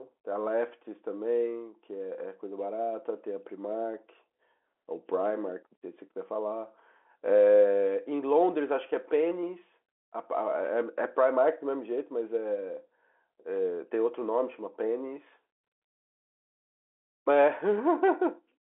Tem a Lefties também, que é, é coisa barata. Tem a Primark, ou Primark, do jeito que você quiser falar. É, em Londres, acho que é Pennies. A- a- é, é Primark do mesmo jeito, mas é, é- tem outro nome, chama Pennies. É,